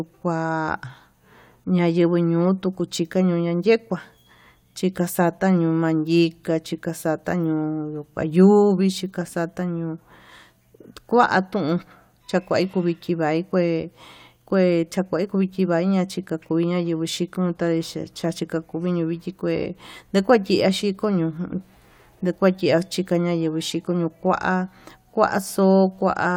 Kueyukua ñayenguo ñutuu ñayekuá chikaxata yumanyi, tachika xata yuu kayuvi xhikaxata ñuu kuatun chakuai kuu viki vai kué kue chakua uchivaña chikakuiña yuvii xhiko, ñuu kua kuaxu kua